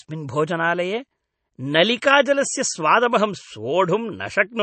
अस्मिन् भोजनालये नलिकाजलस्य स्वादमहं सोढुं न शक्नोमि,